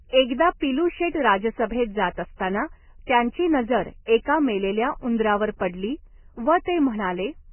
एकदा पिलूशेट राजसभेत जात असताना त्यांची नजर एका मेलेल्या उंदरावर पडली, व ते म्हणाले .